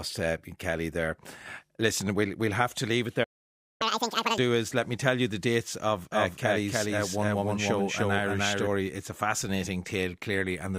lost uh, Kelly there. Listen, we'll we'll have to leave it there. I think I, uh, what I'll do is let me tell you the dates of uh, Kelly's uh, one woman show, An Irish Story. It's a fascinating tale, clearly, and